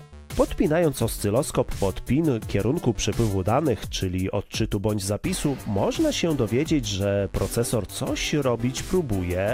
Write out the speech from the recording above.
Podpinając oscyloskop pod pin kierunku przepływu danych, czyli odczytu bądź zapisu, można się dowiedzieć, że procesor coś robić próbuje,